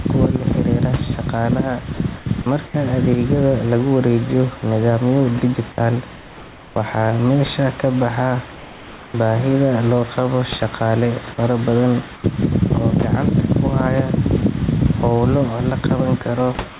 kuwa la xiriira shaqaalaha. Marka adeegyada lagu wareejiyo nidaamyo digital, waxaa meesha ka baxa baahida loo qabo shaqaale fara badan oo gacanta ku haya howlo la qaban karo